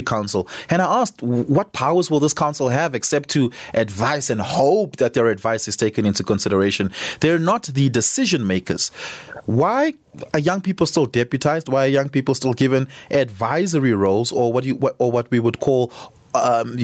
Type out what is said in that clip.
council. And I asked, what powers will this council have except to advise and hope that their advice is taken into consideration? They're not the decision makers. Why are young people still deputized? Why are young people still given advisory roles, or what you what, or what we would call um, you